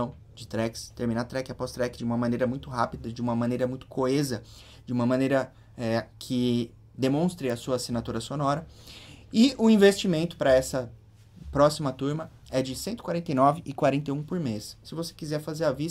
de tracks, terminar track após track de uma maneira muito rápida, de uma maneira muito coesa, de uma maneira é, que demonstre a sua assinatura sonora. E o investimento para essa próxima turma é de 149,41 por mês. Se você quiser fazer à vista,